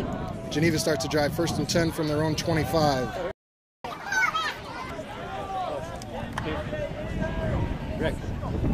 Geneva starts to drive first and 10 from their own 25.